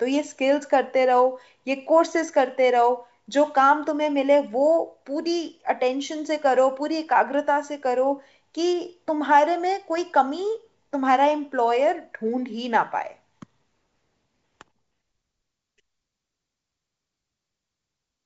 तो ये स्किल्स करते रहो ये कोर्सेज करते रहो जो काम तुम्हें मिले वो पूरी अटेंशन से करो पूरी एकाग्रता से करो कि तुम्हारे में कोई कमी तुम्हारा एम्प्लॉयर ढूंढ ही ना पाए